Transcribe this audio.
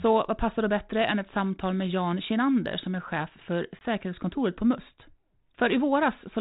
Så vad passar då bättre än ett samtal med Jan Kinander som är chef för säkerhetskontoret på Must? För i våras så